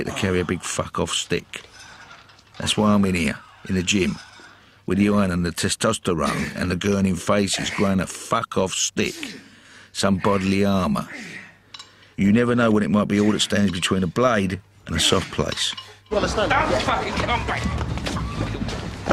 to carry a big fuck off stick. That's why I'm in here, in the gym, with the iron and the testosterone and the gurning faces growing a fuck off stick, some bodily armour. You never know when it might be all that stands between a blade and a soft place. Well, it's not. Don't fucking come back.